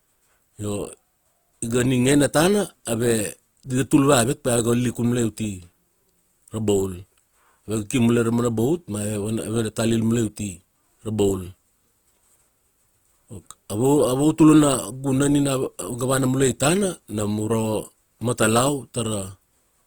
Io, iga ningene tana ave, di ga tulue avet pi avega lilikun mulai uti, Rabaul. Avega ki mulai ra mana boat ma vae vana a evega talil mulai uti Rabaul. Ava, a va- vatuluna gunan mulai nin avega vana mulai tana, nam uro Matalau tara